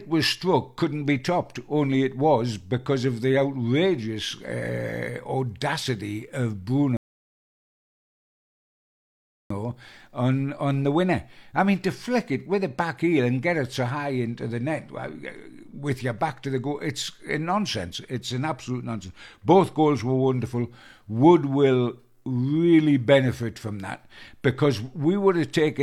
was struck, couldn't be topped. Only it was because of the outrageous uh, audacity of Bruno on on the winner. I mean, to flick it with a back heel and get it so high into the net uh, with your back to the goal, it's nonsense. It's an absolute nonsense. Both goals were wonderful. Wood will really benefit from that because we would have taken